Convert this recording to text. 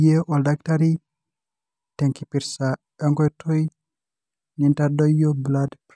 oldakitari tenkipirta ongoitoi nintadoyio blood